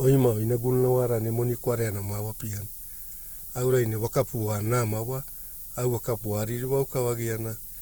oi mau inaguluna wara moni kwareana mao apiana, aurai ne vokapu nama wa au vokapu aririwa auka vagiana